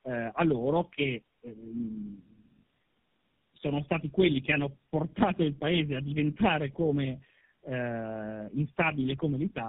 eh, a loro che ehm, sono stati quelli che hanno portato il paese a diventare come eh, instabile come